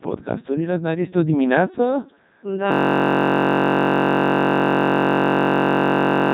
podcasturile, dar este o dimineață da.